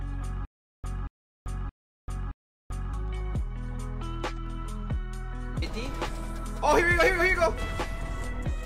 Oh, here we go, here we go, go!